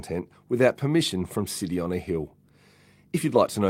content without permission from City on a Hill. If you'd like to know